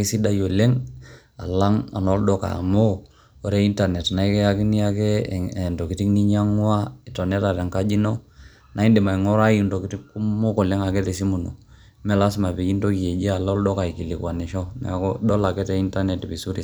sidai oleng' alang' eno lduka amu ore intanet naa kiyakini ake intokin ninyang'ua itonita te nkaji ino, nae indim aing'urai intokitin kumok oleng' ake te simu ino mee lazima pii intoki ji alo olduka akilikuanisho, neeku idol ake te intanet vizuri